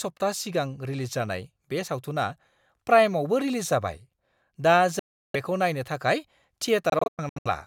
सप्ताह सिगां रिलिज जानाय बे सावथुना प्राइमआवबो रिलिज जाबाय। दा जों बेखौ नायनो थाखाय थिएटाराव थांनांला।